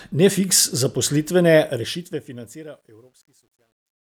Nefiks zaposlitvene rešitve financira Evropski socialni sklad.